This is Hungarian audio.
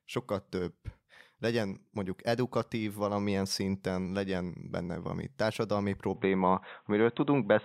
sokkal több. Legyen mondjuk edukatív valamilyen szinten, legyen benne valami társadalmi probléma, amiről tudunk